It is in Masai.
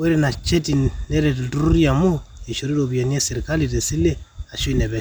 ore ina cheti neret ilturrurri amu eishori iropiyiani esirkali tesile aashu inepesho